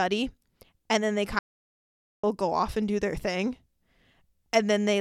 study and then they kind go off and do their thing and then they